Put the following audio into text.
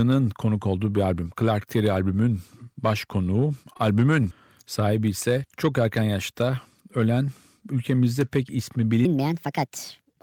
konuk olduğu bir albüm. Clark Terry albümün baş konuğu. Albümün sahibi ise çok erken yaşta ölen, ülkemizde pek ismi bilinmeyen fakat